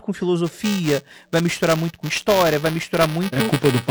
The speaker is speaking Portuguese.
com filosofia, vai misturar muito com história, vai misturar muito. É culpa do